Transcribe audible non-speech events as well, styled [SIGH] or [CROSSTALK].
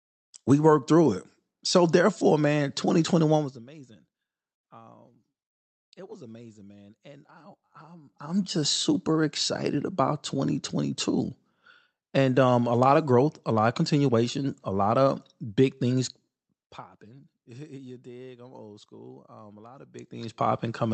We worked through it. So therefore, man, 2021 was amazing. Um, it was amazing, man. And I I'm I'm just super excited about 2022. And um, a lot of growth, a lot of continuation, a lot of big things popping. [LAUGHS] you dig? I'm old school. Um, a lot of big things popping coming